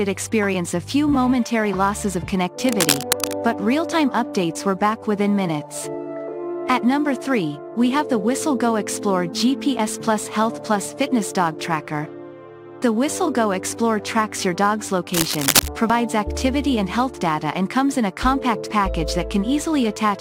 experience a few momentary losses of connectivity, but real-time updates were back within minutes. At number 3, we have the Whistle Go Explore GPS Plus Health Plus Fitness Dog Tracker. The Whistle Go Explore tracks your dog's location, provides activity and health data and comes in a compact package that can easily attach